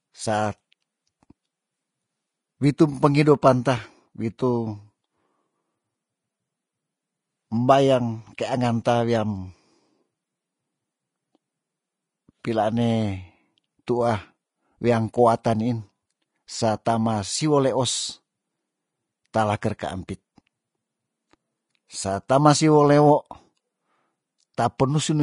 sa witum pengidu pantah witung mbayang keanyam ta wiam pilaane tuah weangko atan niin sa tama siwo leos talaker kaampit sa ta ma siwo lewo ta penusu